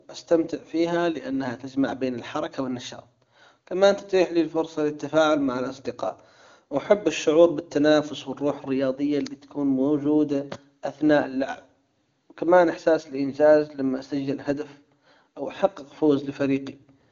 أستمتع فيها لأنها تجمع بين الحركة والنشاط ثم انها تتيح لي الفرصة للتفاعل مع الأصدقاء أحب الشعور بالتنافس والروح الرياضية اللي تكون موجودة اثناء اللعب وكمان إحساس الإنجاز لما أسجل هدف او أحقق فوز لفريقي